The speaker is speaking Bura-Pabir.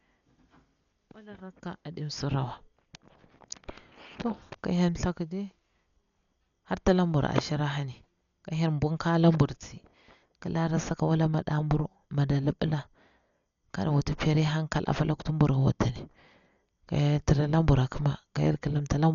wala rakka aɗi msira wa to ka hyel thaku dori harta labur ashir hani, ka hyel bukkda buru tsi, kila rasaka wala mada buru, mi da li billa kada wut puri harkal opa lakuti mbur wutini, ke hyel tra lebur a kima, ka hyel ki limta labur